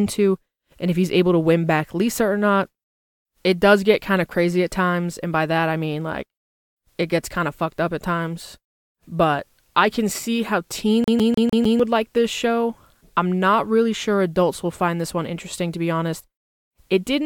into, and if he's able to win back Lisa or not. It does get kind of crazy at times, and by that I mean like it gets kind of fucked up at times. But I can see how teens would like this show. I'm not really sure adults will find this one interesting, to be honest. It didn't